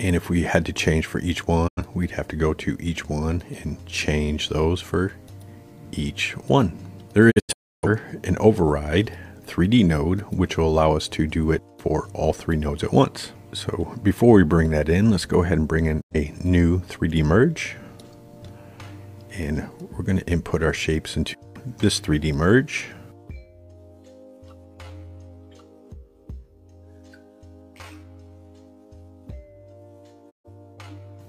And if we had to change for each one, we'd have to go to each one and change those for each one. There is, however, an override 3D node, which will allow us to do it for all three nodes at once. So before we bring that in, let's go ahead and bring in a new 3D merge. And we're gonna input our shapes into this 3D merge.